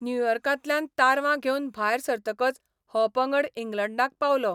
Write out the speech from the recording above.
न्युयॉर्कांतल्यान तारवां घेवन भायर सरतकच हो पंगड इंग्लंडाक पावलो.